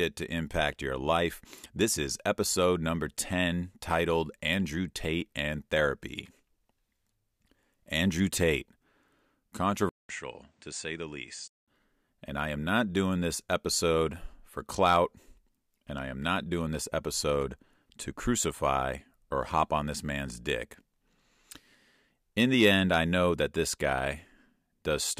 to impact your life. This is episode number 10, titled Andrew Tate and Therapy. Andrew Tate, controversial to say the least. And I am not doing this episode for clout, and I am not doing this episode to crucify or hop on this man's dick in the end, I know that this guy does stir